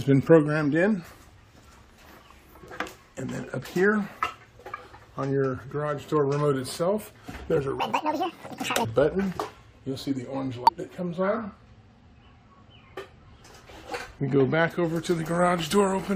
been programmed in. And then up here on your garage door remote itself, there's a red button over here. You push that red button, you'll see the orange light that comes on. We go back over to the garage door opener